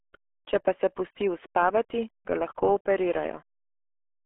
Če pa se pusti uspavati, ga lahko operirajo.